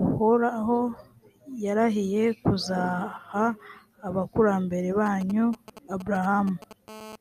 uhoraho yarahiye kuzaha abakurambere banyu abrahamu